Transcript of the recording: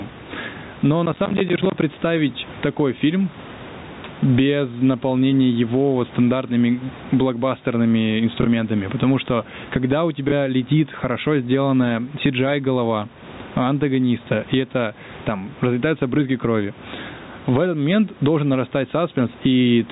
но на самом деле тяжело представить такой фильм без наполнения его стандартными блокбастерными инструментами. Потому что когда у тебя летит хорошо сделанная CGI-голова антагониста, и это там разлетаются брызги крови, в этот момент должен нарастать саспенс, и ты